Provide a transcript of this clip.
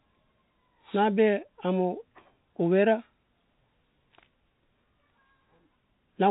na ve amo kove ra nango